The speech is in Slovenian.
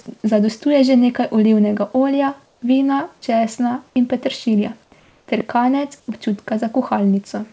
Zadostuje že nekaj olivnega olja, vina, česna in peteršilja ter kanec občutka za kuhalnico.